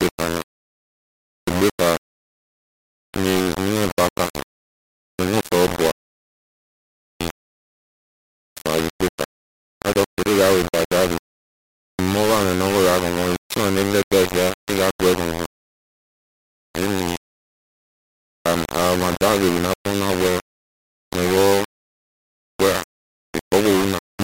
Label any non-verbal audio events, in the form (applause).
yegatama ehoniyegata (hesitation) na hibatah nimohosebua masei, egata adokera agaw badige te omo rami nige aga ghon ghon atini nalagahi ghon ghon